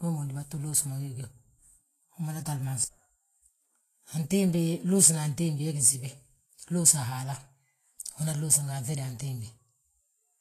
Wee ma dúba tu luus ma wi, wi gíw, umada tamle. Antiimbi, luusna antiimbi we gí nsibi, luusa a Haala, unan luusi nga anŧida antiimbi,